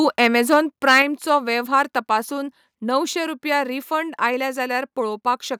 तू Amazon Prime चो वेव्हार तपासून णवशे रुपया रिफंड आयल्या जाल्यार पळोवपाक